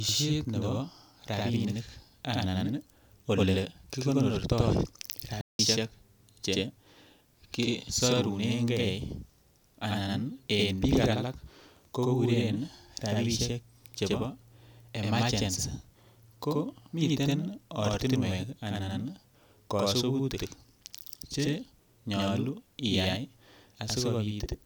Boisiet nebo rabisiek anan olekikonortoi rabisiek Che kisorunengei chekuren bik alak rabisiek chebo emergency ko miten ortinwek anan kosubutik Che nyolu Iyai asikobit